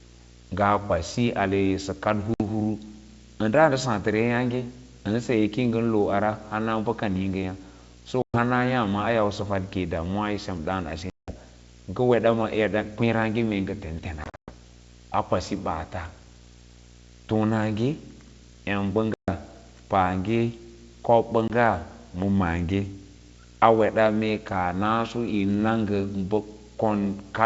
nga kwasi ale sə kad hir hir loo ara hana bə kanii nga ya si han a yaâ ma ayausa fad ke damu wa semaa sinda nga oreda maa kweeraage mee nga oreda maa kweeraage mee nga tentenaraa kwasi baata tonage embang paage kobbangya ma maage a weda mee kaah ma maage a weda mee kaah naso yi na nga ba kon